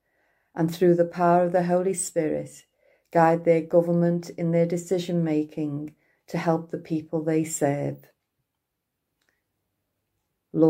and through the power of the Holy Spirit, guide their government in their decision making to help the people they serve.